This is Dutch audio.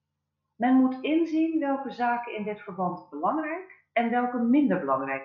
Men moet inzien welke zaken in dit verband belangrijk en welke minder belangrijk